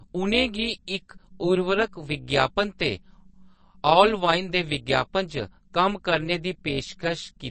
उ`नें गी इक उर्वरक विज्ञापन ते ऑलवाइन दे विज्ञापन च कम्म करने दी पेशकश